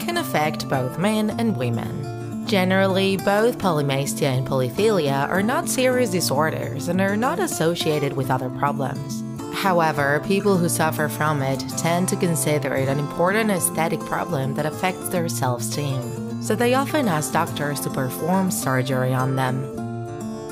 can affect both men and women. Generally, both polymastia and polythelia are not serious disorders and are not associated with other problems. However, people who suffer from it tend to consider it an important aesthetic problem that affects their self esteem, so they often ask doctors to perform surgery on them.